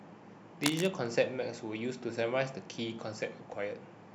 digital concept maps were used to summarise the key concepts acquired